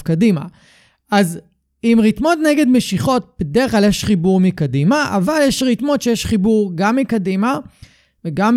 קדימה. אז עם ריתמות נגד משיכות, בדרך כלל יש חיבור מקדימה, אבל יש ריתמות שיש חיבור גם מקדימה וגם